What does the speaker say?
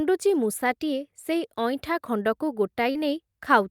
ଗୁଣ୍ଡୁଚିମୂଷାଟିଏ, ସେଇ ଅଇଁଠା ଖଣ୍ଡକୁ ଗୋଟାଇ ନେଇ